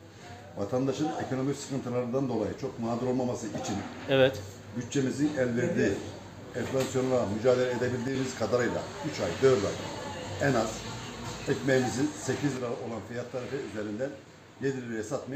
Vatandaşın ekonomik sıkıntılarından dolayı çok mağdur olmaması için Evet. bütçemizin el verdiği enflasyonla mücadele edebildiğimiz kadarıyla 3 ay, 4 ay en az ekmeğimizin 8 lira olan fiyat tarifi üzerinden 7 liraya satmaya